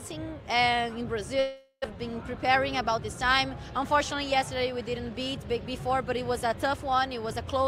uh, in Brazil. been preparing about this time. Unfortunately, yesterday we didn't beat before, but it was a tough one. It was a close